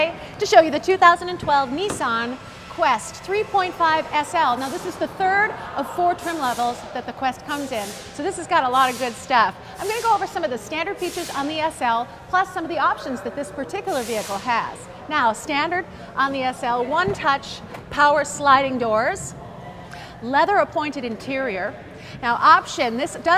to show you the 2012 Nissan Quest 3.5 SL. Now this is the third of four trim levels that the Quest comes in. So this has got a lot of good stuff. I'm gonna go over some of the standard features on the SL, plus some of the options that this particular vehicle has. Now, standard on the SL, one touch power sliding doors, leather appointed interior. Now option, this does